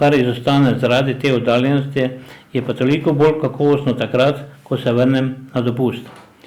kar izostane zaradi te oddaljenosti, je pa toliko bolj kakovostno takrat, ko se vrnem na dopust.